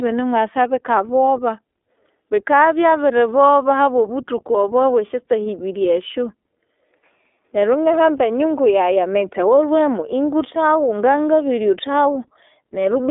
ibinimwasa bikaboba. Bikabya byabiriboba ahabwobuthuku obo, ahabwa esyasaha ibiri esyu, neryo ingahamba enyungu yayi, amaghetse awalhwemu inguthaghu, ngabya ngabiryuthaghu, neryo ibwa